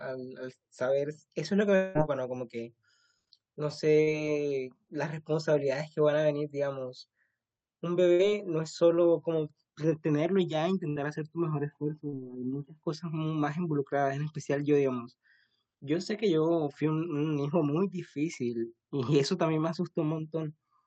al, al saber, eso es lo que me preocupa, ¿no? Como que no sé las responsabilidades que van a venir, digamos. Un bebé no es solo como tenerlo y ya, intentar hacer tu mejor esfuerzo, hay muchas cosas mu- más involucradas, en especial yo, digamos. Yo sé que yo fui un, un hijo muy difícil y eso también me asustó un montón,